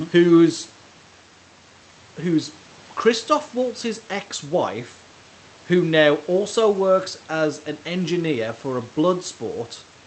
who's who's Christoph Waltz's ex-wife who now also works as an engineer for a blood sport